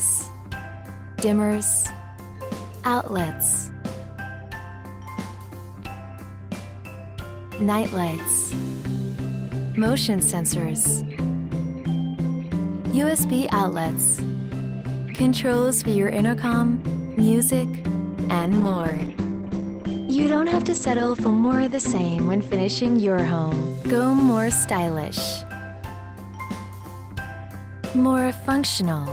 dimmers, outlets, nightlights, motion sensors, USB outlets, controls for your intercom, music, and more. You don't have to settle for more of the same when finishing your home. Go more stylish, more functional,